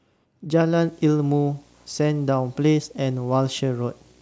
Jalan Ilmu Sandown Place and Walshe Road